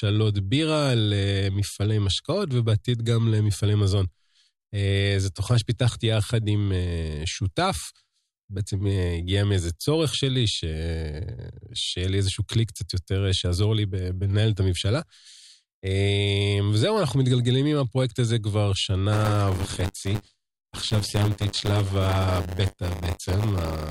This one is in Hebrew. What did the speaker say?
בירה, למפעלי משקאות ובעתיד גם למפעלי מזון. אה, זו תוכנה שפיתחתי יחד עם אה, שותף, בעצם הגיע מאיזה צורך שלי, ש... שיהיה לי איזשהו כלי קצת יותר שיעזור לי בלנהל את המבשלה. וזהו, אנחנו מתגלגלים עם הפרויקט הזה כבר שנה וחצי. עכשיו סיימתי את שלב הבטא בעצם,